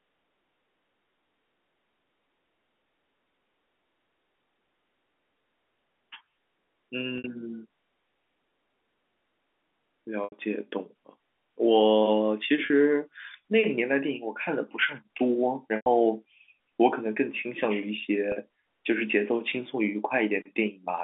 嗯，了解懂了。我其实那个年代电影我看的不是很多，然后我可能更倾向于一些就是节奏轻松愉快一点的电影吧，